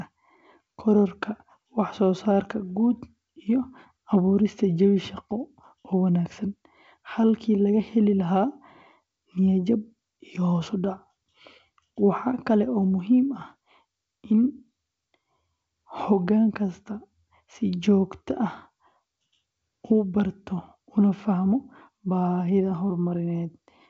kororka waxsoosaarka guud iyo abuurista jawi shaqo oo wanaagsan, halkii laga heli lahaa niyad-jab iyo hoos u dhac; waxa kale oo muhiim ah in hoggaan kastaa si joogto ah u barto una fahmo baahida horumarineed